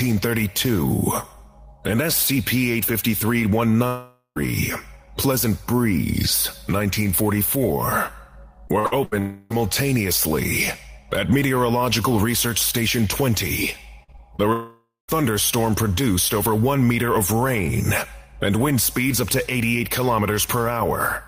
1932, and SCP-853-193, Pleasant Breeze, 1944, were opened simultaneously at Meteorological Research Station 20. The thunderstorm produced over one meter of rain and wind speeds up to 88 kilometers per hour